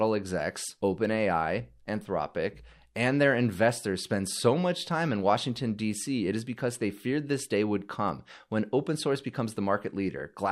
execs, OpenAI, Anthropic, and their investors spend so much time in Washington, D.C., it is because they feared this day would come when open source becomes the market leader.